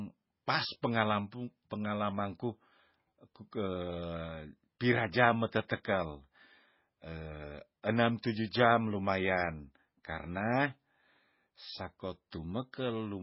pas pengalampung pengalamangku kuk piraja metetekel enem tuju jam lumayan karna sako tumekel